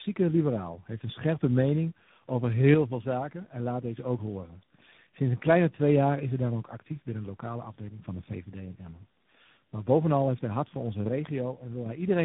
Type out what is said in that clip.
klassieke liberaal, heeft een scherpe mening over heel veel zaken en laat deze ook horen. Sinds een kleine twee jaar is hij dan ook actief binnen de lokale afdeling van de VVD in Emmen. Maar bovenal heeft hij hart voor onze regio en wil hij iedereen